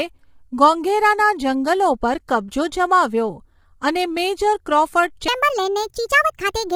ગોગૈરાના જંગલો પર કબ્જો જમાવ્યો અને મેજર ક્રૉફર્ડ ચેમ્બરલેનને ચિચાવત ખાતે